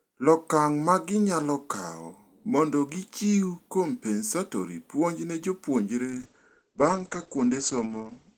Lokang' ma ginyalo kawo mondo gichiu compensatory puonj ne jopuonjre bang' ka kuonde somo